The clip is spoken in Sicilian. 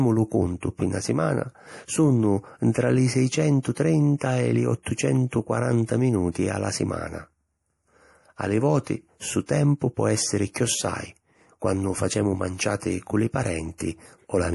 lu cuntu pi na simana sunnu ntra li seicentu trenta e li ottucentu quaranta minuti a la simana. A li voti ssu tempu po èssiri chiossai quannu facemu manciati cu li parenti o